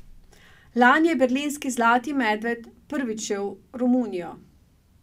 Lani je berlinski zlati medved prvič šel v Romunijo.